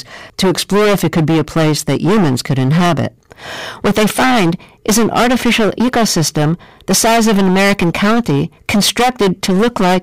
to explore if it could be a place that humans could inhabit. What they find is an artificial ecosystem the size of an American county constructed to look like